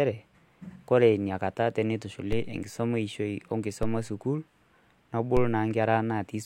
njere, kore inakata tenitushuli enkisuma enkisuma eishoi onkisuma esukuul, nobulu naa nkera natii